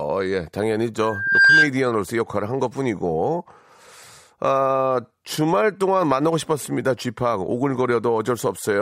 예, 당연히 저, 또크미디언으로서 역할을 한것 뿐이고, 아, 주말 동안 만나고 싶었습니다. 쥐팡. 오글거려도 어쩔 수 없어요.